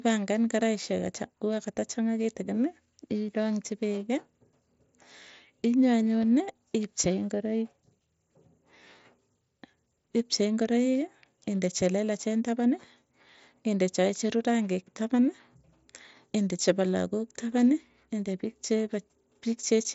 ipangan karaisyek kuo katachang'aa kitikini, irongchi peeki, inyoo anyuni ipchei ingoroik. Ipchei ngoroik inde chelelachen tapani, inde chaicheru rangiik tapani, inde chepo lakook tapani inde piik cheka piik cheechen